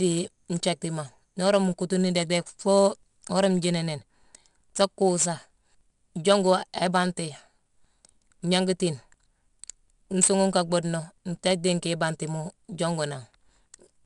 dii nthiécktima. Nii worama mu kuutuni déck déck foo worama njiini ni, sa kuusa, jongu a- a- ibanti yune, gnangitine, nsuughu nka bhuudena, ntaa dhééye nkéé ibantimo jongu nangh,